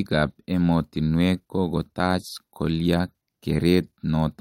Bikab emotinwek kokotaach kolya keret notok.